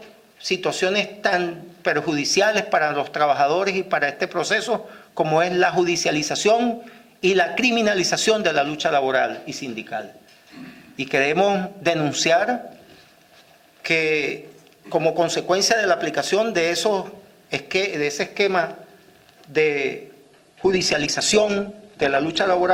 situaciones tan perjudiciales para los trabajadores y para este proceso como es la judicialización y la criminalización de la lucha laboral y sindical. Y queremos denunciar que como consecuencia de la aplicación de, esos, de ese esquema de judicialización de la lucha laboral,